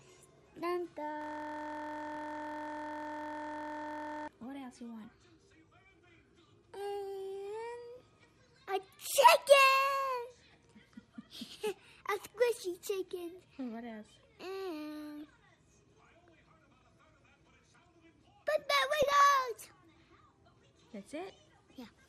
Nanda. What else you want? And a chicken. a squishy chicken. What else? And but that we out. That's it. Yeah.